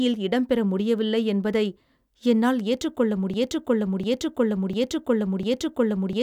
இடம் பெற முடியவில்லை என்பதை என்னால் ஏற்று கொள்ள போயிருக்கிறேன்